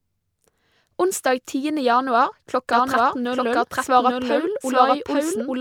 Onsdag 10. januar klokka 13.00 svarer Paul Olai Olssen